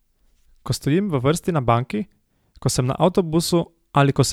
Ko stojim v vrsti na banki, ko sem na avtobusu ali ko